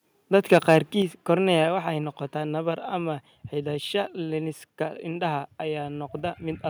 Dadka qaarkii kornea waxay noqotaa nabar ama xidhashada lensiska indhaha ayaa noqda mid